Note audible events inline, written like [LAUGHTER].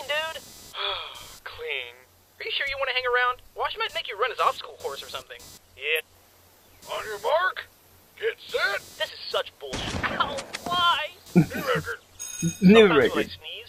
dude. [SIGHS] clean. Are you sure you want to hang around? Wash might make you run his obstacle course or something. Yeah, On your mark, get set. This is such bullshit. Ow, why? [LAUGHS] New record. New record. When I sneeze,